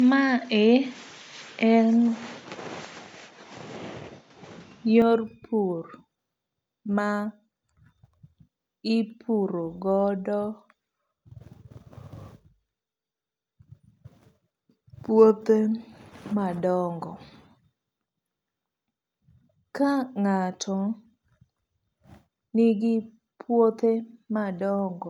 Ma e en yor pur ma ipuro godo puothe madongo. Ka ng'ato nigi puothe madongo